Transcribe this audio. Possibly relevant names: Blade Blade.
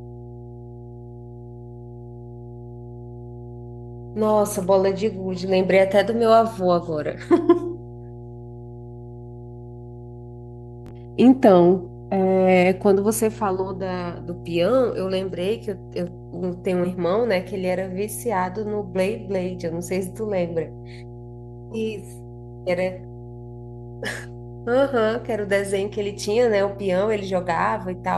Nossa, bola de gude. Lembrei até do meu avô agora. Então, é, quando você falou da, do peão, eu lembrei que eu, eu- eu tenho um irmão, né, que ele era viciado no Blade Blade, eu não sei se tu lembra. Isso. Era, aham, que era o desenho que ele tinha, né, o peão, ele jogava e tal.